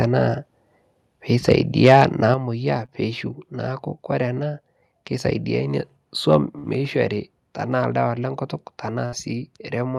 tanaa peisaidia namoyaa peishiu naaku kore anaa keisaidia inia som meishorii tanaa ldawaa le nkutuk tanaa sii remoree